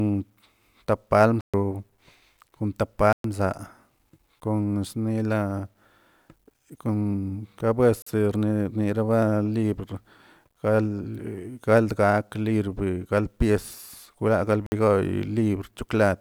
tapal wxon kon tapal bzaa kon osnila kon kabueserni damnierala libr gald galdgak ribə gal ´pies gal galbigayꞌ libr choklat